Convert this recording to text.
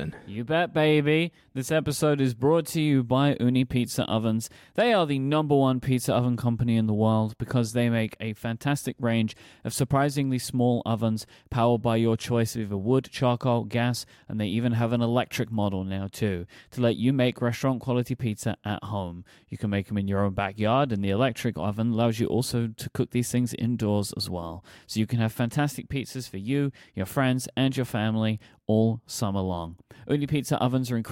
You bet, baby. This episode is brought to you by Ooni Pizza Ovens. They are the number one pizza oven company in the world because they make a fantastic range of surprisingly small ovens powered by your choice of either wood, charcoal, gas, and they even have an electric model now, too, to let you make restaurant quality pizza at home. You can make them in your own backyard, and the electric oven allows you also to cook these things indoors as well. So you can have fantastic pizzas for you, your friends, and your family all summer long. Ooni pizza ovens are